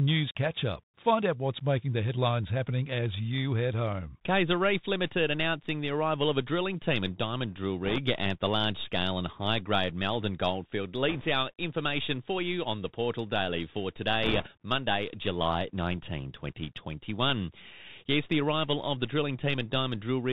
news catch up Find out what's making the headlines happening as you head home. Kaiser Reef Limited announcing the arrival of a drilling team and diamond drill rig at the large scale and high grade Maldon Goldfield leads our information for you on the portal daily for today, Monday, July 19, 2021. Yes, the arrival of the drilling team and diamond drill